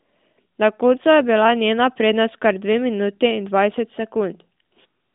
Na koncu je bila njena prednost kar dve minuti in dvajset sekund.